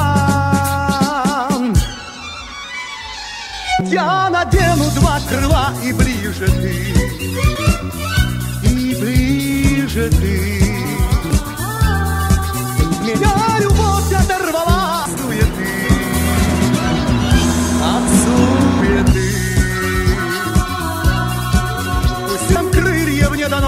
я надену два крыла и ближе ты, и ближе ты. Меня любовь оторвала суеты, от суеты. Пусть людям крылья мне